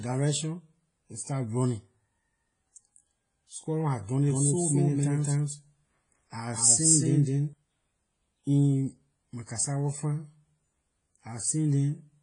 direction and start running squirrel have done it so many times I have seen them in my cassava farm I have seen them